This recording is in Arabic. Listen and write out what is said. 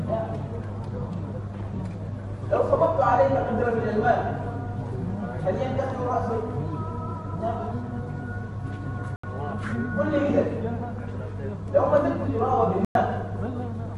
دائما عندنا في العلمان حاليا دخلوا راسه قل لي إذا لو مثلت جراوه بالماء